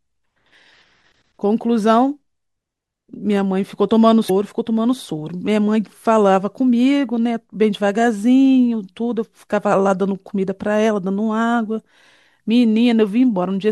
Conclusão, minha mãe ficou tomando soro, ficou tomando soro. Minha mãe falava comigo, né, bem devagarzinho, tudo. Eu ficava lá dando comida para ela, dando água. Menina, eu vim embora. No dia